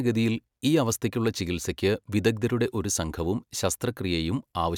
ഈ അവസ്ഥയ്ക്കുള്ള ചികിത്സയ്ക്ക് വിദഗ്ശധരുടെ ഒരു സംഘവും ശസ്ത്രക്രിയയും